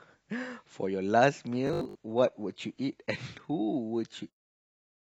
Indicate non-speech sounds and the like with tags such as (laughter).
(laughs) for your last meal what would you eat and who would you eat with